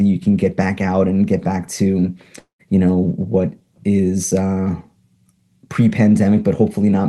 you can get back out and get back to, you know, what is uh, pre-pandemic, but hopefully not